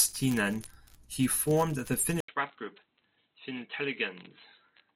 Elastinen, he formed the Finnish rap band Fintelligens.